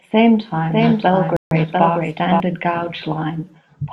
same time, the Belgrade-Bar standard gauge line